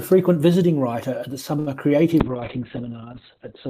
frequent visiting writer at the summer creative writing seminars at